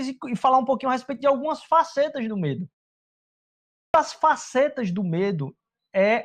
e, e falar um pouquinho a respeito de algumas facetas do medo. das facetas do medo é